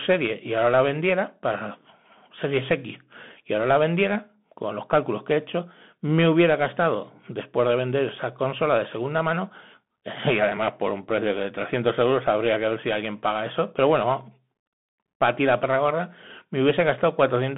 Serie y ahora la vendiera para Series X y ahora la vendiera, con los cálculos que he hecho, me hubiera gastado, después de vender esa consola de segunda mano, y además por un precio de 300 euros, habría que ver si alguien paga eso, pero bueno, para ti la perra gorda, me hubiese gastado